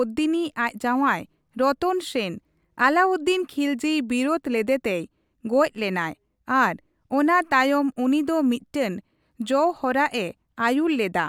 ᱯᱚᱫᱫᱤᱱᱤ ᱟᱡ ᱡᱟᱣᱟᱭ ᱨᱚᱛᱚᱱ ᱥᱮᱱ ᱟᱞᱟᱣᱩᱫᱫᱤᱱ ᱠᱷᱤᱞᱡᱤᱭ ᱵᱤᱨᱩᱫᱷ ᱞᱮᱫᱮᱛᱮᱭ ᱜᱚᱡᱽ ᱞᱮᱱᱟᱭ ᱟᱨ ᱚᱱᱟ ᱛᱟᱭᱚᱢ ᱩᱱᱤ ᱫᱚ ᱢᱤᱫᱴᱟᱝ ᱡᱚᱣᱦᱚᱨᱟᱜᱼᱮ ᱟᱹᱭᱩᱨ ᱞᱮᱫᱟ